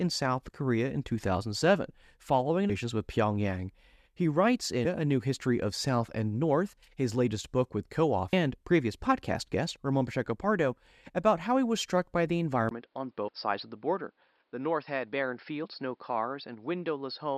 and South Korea in 2007, following negotiations with Pyongyang. He writes in A New History of South and North, his latest book with co author and previous podcast guest, Ramon Pacheco Pardo, about how he was struck by the environment on both sides of the border. The North had barren fields, no cars, and windowless homes,